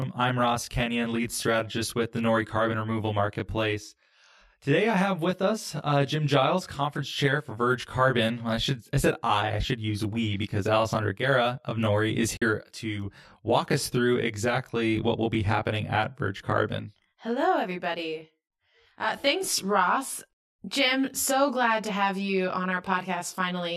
I'm Ross Kenyon, lead strategist with the Nori Carbon Removal Marketplace. Today I have with us uh, Jim Giles, conference chair for Verge Carbon. I should I said I, I should use we because Alessandra Guerra of Nori is here to walk us through exactly what will be happening at Verge Carbon. Hello, everybody. Uh, thanks, Ross. Jim, so glad to have you on our podcast finally.